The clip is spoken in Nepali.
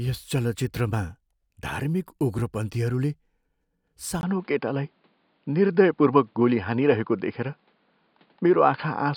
यस चलचित्रमा धार्मिक उग्रपन्थीहरूले सानो केटालाई निर्दयपूर्वक गोली हानिरहेको देखेर मेरो आँखा